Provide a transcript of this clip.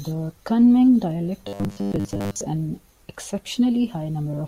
The Kunming dialect also preserves an exceptionally high number